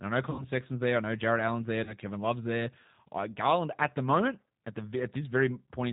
And I know Collin Sexton's there. I know Jarrett Allen's there. I Kevin Love's there. Uh, Garland at the moment at the at this very point in